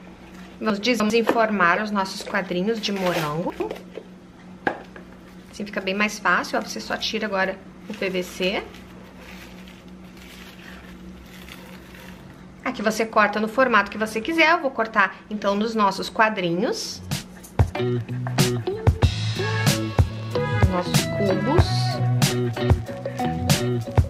Vamos desenformar os nossos quadrinhos de morango. Assim fica bem mais fácil, ó, você só tira agora o PVC. Aqui você corta no formato que você quiser, eu vou cortar então nos nossos quadrinhos. Nos nossos cubos.